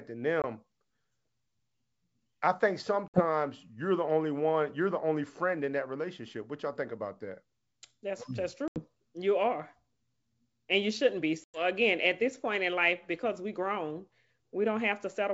them. I think sometimes you're the only one, you're the only friend in that relationship. What y'all think about that? That's that's true. You are. And you shouldn't be. So again, at this point in life, because we grown, we don't have to settle